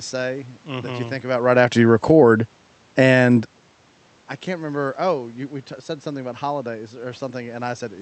say mm-hmm. that you mm-hmm. think about right after you record. And I can't remember. Oh, you, we t- said something about holidays or something, and I said